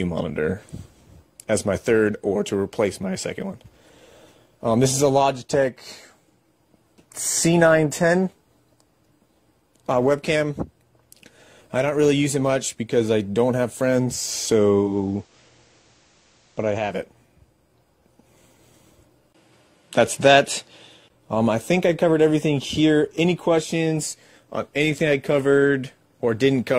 monitor as my third or to replace my second one. Um, this is a Logitech C910 uh, webcam. I don't really use it much because I don't have friends, so. But I have it. That's that. Um, I think I covered everything here. Any questions on anything I covered or didn't